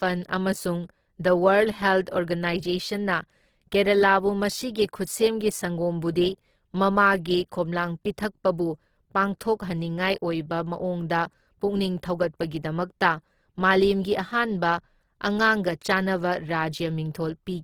fund ꯑꯃꯁꯨꯡ the World Health ꯑꯣꯔꯒꯅꯥꯏꯖꯦꯁꯟꯅ ꯀꯦꯔꯥꯂꯥꯕꯨ ꯃꯁꯤꯒꯤ ꯈꯨꯠꯁꯦꯝꯒꯤ ꯁꯪꯒꯣꯝꯕꯨꯗꯤ ꯃꯃꯥꯒꯤ ꯈꯣꯝꯂꯥꯡ ꯄꯤꯊꯛꯄꯕꯨ ꯄꯥꯡꯊꯣꯛꯍꯟꯅꯤꯉꯥꯢ ꯑꯣꯏꯕ ꯃꯑꯣꯡꯗ ꯄꯨꯛꯅꯤꯡ ꯊꯧꯒꯠꯄꯒꯤꯗꯃꯛꯇ ꯃꯥꯂꯦꯝꯒꯤ ꯑꯍꯥꯟꯕ ꯑꯉꯥꯡꯒ ꯆꯥꯟꯅꯕ ꯔꯥꯖ꯭ꯌ ꯃꯤꯡꯊꯣꯜ